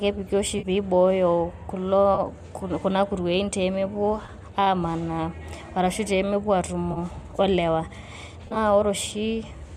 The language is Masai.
kepiki oshi pee ibooyo kuloo kuna kuruoin pee mepuo amanaa ashu pee mepuo aatumo o lewaa. Naa ore oshi,